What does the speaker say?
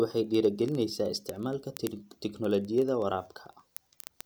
waxay dhiirigelinaysaa isticmaalka tignoolajiyada waraabka.